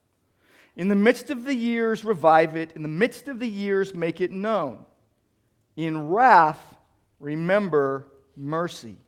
In the midst of the years, revive it. In the midst of the years, make it known. In wrath, remember mercy.